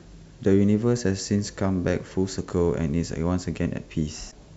the universe has since come back full circle and is once again at peace